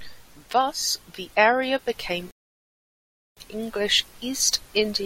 Thus, the area became English east India